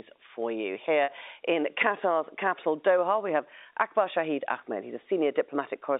for you. Here in Qatar's capital, Doha, we have Akbar Shahid Ahmed. He's a senior diplomatic